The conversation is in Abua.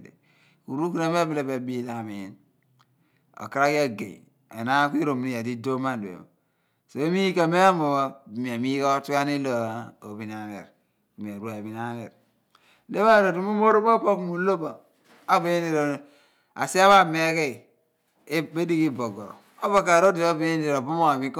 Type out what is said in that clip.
ku ruukunapho mi akaar bo a biila amiin enaan kuikaar eruom nyodi kuidighi ku emiigh kadiopho adiphe pho bin miamiigh ootughian ilo di mi ka dighi ku mi a pin a niir ku miaru aphin aniir dio pho a rodon mughumo o roma pho opoh pho ku mu lobo obo enii asia pho ami meeghi etueh edighi i boghoro obo eeni karodon obo mi ro i bumuuny mi